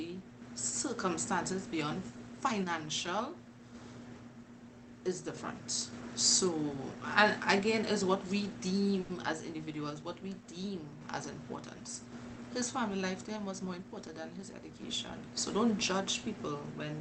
circumstances beyond financial is different. So, and again, is what we deem as individuals, what we deem as importance his family life to him was more important than his education. So don't judge people when